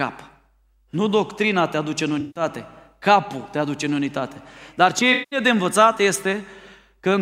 cap. Nu doctrina te aduce în unitate, capul te aduce în unitate. Dar ce e de învățat este că în